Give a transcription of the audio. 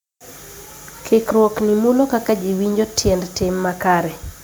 Kikruok ni mulo kaka ji winjo tiend tim makare .